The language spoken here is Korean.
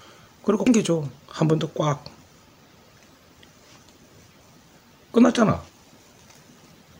그리고 당겨줘 한 번 더 꽉 끝났잖아